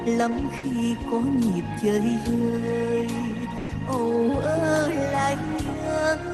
lắm khi có nhịp chơi rơi